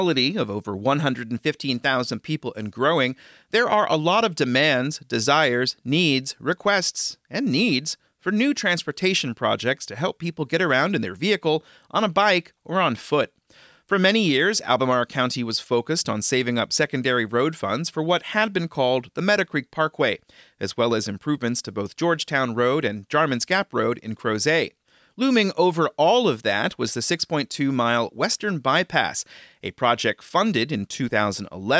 of over 115,000 people and growing, there are a lot of demands, desires, needs, requests, and needs for new transportation projects to help people get around in their vehicle, on a bike, or on foot. For many years, Albemarle County was focused on saving up secondary road funds for what had been called the Meadow Creek Parkway, as well as improvements to both Georgetown Road and Jarman's Gap Road in Crozet. Looming over all of that was the 6.2 mile Western Bypass, a project funded in 2011